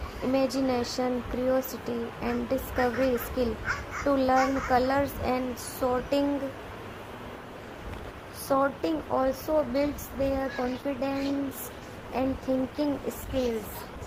imagination, curiosity, and discovery skill to learn colors and sorting. Sorting also builds their confidence and thinking skills.